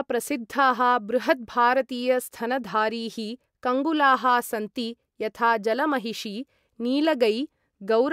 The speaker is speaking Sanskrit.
प्रसिद्धाः बृहत् भारतीयस्तनधारीः कङ्गुलाः सन्ति, यथा जलमहिषी, नीलगै, गौरः,